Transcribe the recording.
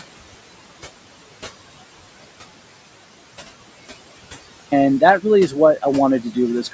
other people, but we just feel more comfortable around people that are like us. And that really is what I wanted to do with this